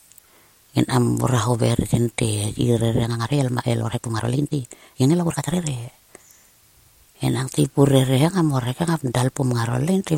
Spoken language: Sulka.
Yin kam mrua hover yin te yi rere ngang ngar he el o rhek pum ngaro lein te. Yi ngai lo vur kat rere. Enangte yip vur rere he ngam o rhek he ngap delpum ngaro lein to